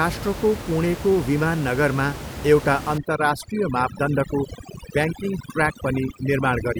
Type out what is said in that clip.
महाराष्ट्रको पुणेको विमान नगरमा एउटा अन्तर्राष्ट्रिय मापदण्डको बैङ्किङ ट्र्याक पनि निर्माण